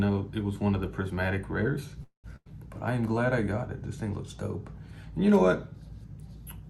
know it was one of the prismatic rares, but I am glad I got it. This thing looks dope. And you know what?